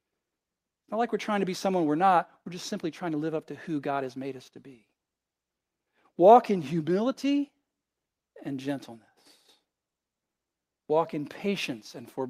Not like we're trying to be someone we're not, we're just simply trying to live up to who God has made us to be. Walk in humility and gentleness. Walk in patience and